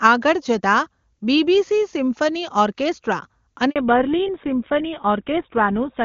આગળ જતાં BBC symphony orchestra અને બર્લિન સિમ્ફની ઓર્કેસ્ટ્રાનું